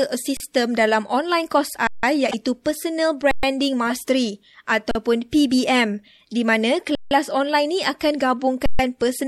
a system dalam online course I iaitu Personal Branding Mastery ataupun PBM di mana kelas online ni akan gabungkan personal